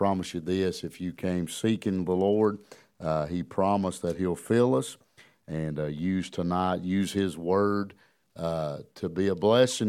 promise you this if you came seeking the Lord, uh, He promised that He'll fill us and uh, use tonight, use His word uh, to be a blessing